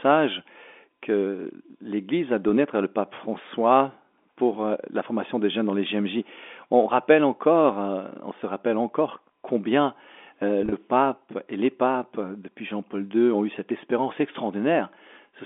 passages que l'Église a donné à le pape François pour euh, la formation des jeunes dans les GMJ. On rappelle encore, euh, on se rappelle encore combien euh, le pape et les papes depuis Jean-Paul II ont eu cette espérance extraordinaire sur